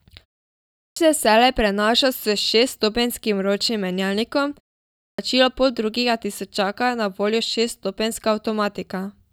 se vselej prenaša s šeststopenjskim ročnim menjalnikom, doplačilo poldrugega tisočaka je na voljo šeststopenjska avtomatika.